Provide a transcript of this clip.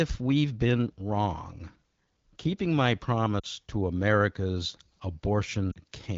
If We've Been Wrong? Keeping My Promise to America's Abortion